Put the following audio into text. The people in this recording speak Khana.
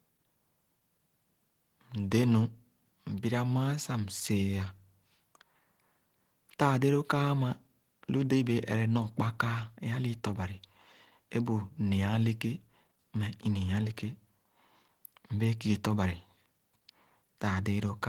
mde mu. Mbira na ghe mããn sah msee-a. Taa-déé kaa ãma, lu déé ibẽẽ ere nɔr kpa kaa é ilii tɔ- bari é bu nyi-a eleké mmeh ini-ii eleké. Mbee kii tɔ- bari taa-déé loo